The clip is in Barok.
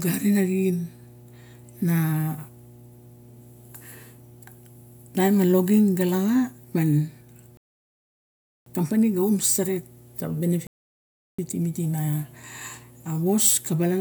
ogarin arixen nataem a loging ga laxa ma kampani ga om steret tawa benepitim idi ma a wos ka balan